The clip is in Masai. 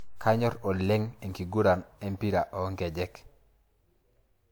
Kanyorr oleng' enkigurran empira oonkejek